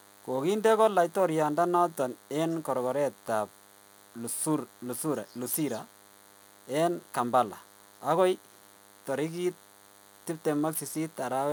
Koginde go laitoriandanoton en gorgoretap luzira en kampala agoi taigit 28 arawet